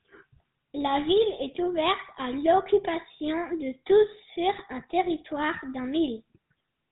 La ville est ouverte à l'occupation de tous sur un territoire d'un mille.